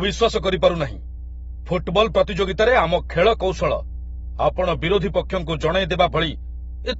ବିଶ୍ୱାସ କରିପାରୁ ନାହିଁ, ଫୁଟବଲ ପ୍ରତିଯୋଗିତାରେ ଆମ ଖେଳ କୌଶଳ ଆପଣ ବିରୋଧୀ ପକ୍ଷଙ୍କୁ ଜଣେଇଦେବା ଭଳି